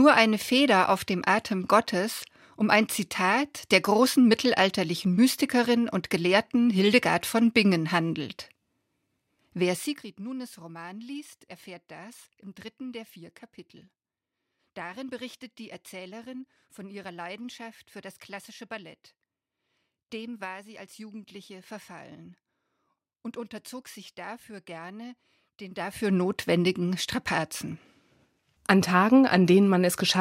Nur eine Feder auf dem Atem Gottes um ein Zitat der großen mittelalterlichen Mystikerin und Gelehrten Hildegard von Bingen handelt. Wer Sigrid Nunes Roman liest, erfährt das im dritten der vier Kapitel. Darin berichtet die Erzählerin von ihrer Leidenschaft für das klassische Ballett, dem war sie als Jugendliche verfallen und unterzog sich dafür gerne den dafür notwendigen Strapazen. An Tagen, an denen man es geschafft